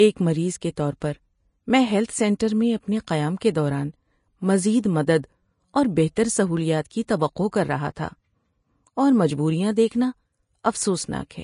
ایک مریض کے طور پر، میں ہیلتھ سینٹر میں اپنے قیام کے دوران مزید مدد اور بہتر سہولیات کی توقع کر رہا تھا، اور مجببوریاں دیکھنا افسوسناک ہے۔